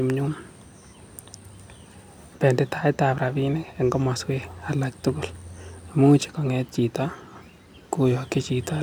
benditoetab rapinik eng komaswek alak tugul, much konget chito koyakchi chito